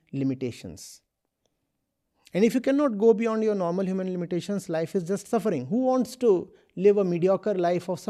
limitations. And if you cannot go beyond your normal human limitations, life is just suffering. Who wants to live a mediocre life of